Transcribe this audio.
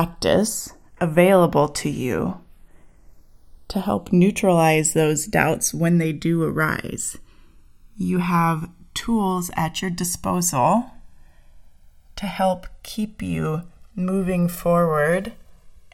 practice available to you to help neutralize those doubts when they do arise. You have tools at your disposal to help keep you moving forward